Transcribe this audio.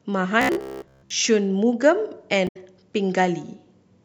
Mahan Shunmugam and Pingali